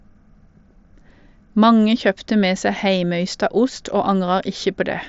Mange kjøpte med seg heimeysta ost, og angrar ikkje på det.